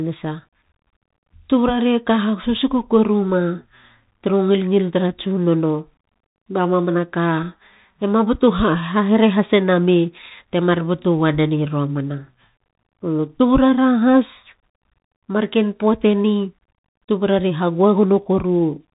tuburare ka susuku koruma turu ni ngilngil tara tsunono. Tuburare ha goagono hasi u